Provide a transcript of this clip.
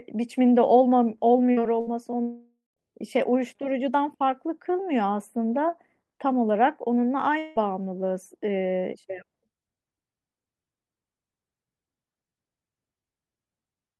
biçiminde olma, olmuyor olması onu şey uyuşturucudan farklı kılmıyor aslında tam olarak onunla aynı bağımlılığı e, şey